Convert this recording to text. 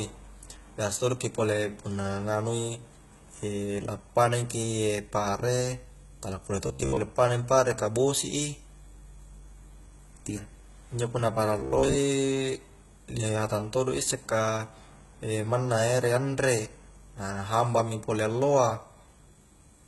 i biasa todo' ki pole punna nganui lappaneng ki pare tala kulle tokki pole paneng pare ka bosi i injo punna paralloi hatang todo isse ka manna ere anre na hambang mi pole alloa